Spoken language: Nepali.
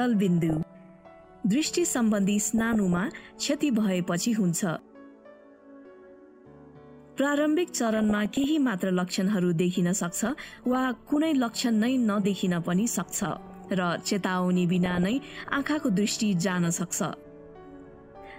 जलबिन्दु दृष्टि सम्बन्धी स्नानुमा क्षति भएपछि हुन्छ प्रारम्भिक चरणमा केही मात्र लक्षणहरू देखिन सक्छ वा कुनै लक्षण नै नदेखिन पनि सक्छ र चेतावनी बिना नै आँखाको दृष्टि जान सक्छ